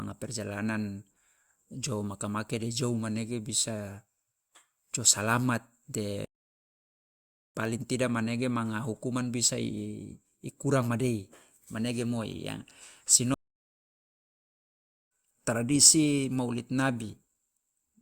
manga perjalanan jou maka make de jou manege bisa jo salamat de paling tida manege manga hukuman bisa i kurang madei, manege moi ya. Sinoto tradisi maulid nabi,